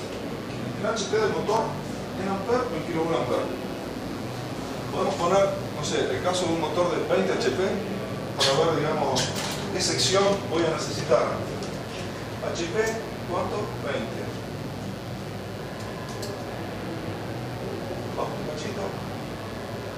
el HP del motor en ampere o en kilowatt Podemos poner, no sé, el caso de un motor de 20 HP para ver, digamos, qué sección voy a necesitar. HP, ¿cuánto? 20.